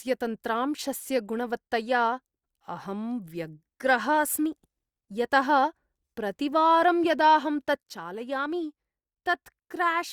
तन्त्रांशस्य गुणवत्तया अहं व्यग्रः अस्मि यतः प्रतिवारं यदाहं तत् चालयामि तत् क्र्याश्